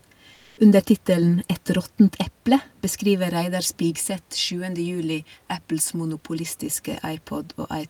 Under tittelen «Et råttent eple» beskriver Reidar Spigseth 7. juli Apples monopolistiske iPod- og